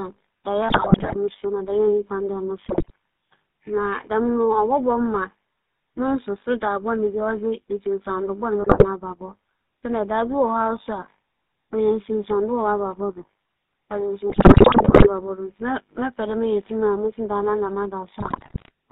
pii na ͻyɛ a, adaaso a nkorͻfo huhu no ͻyɛ a ͻyɛ hu, mbom dze emi daa mobͻso biara no ͻyɛ a ͻnnyɛ hu biara ntsi dɛm nkorͻfo no na nkyɛ medze m'enyi betsim hͻn do na m'adandan hͻn adaaso